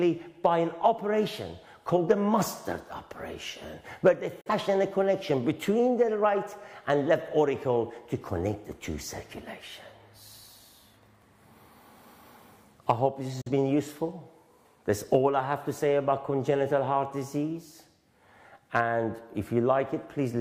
by an operation called the mustard operation, where they fashion a connection between the right and left auricle to connect the two circulations. I hope this has been useful. That's all I have to say about congenital heart disease. And if you like it, please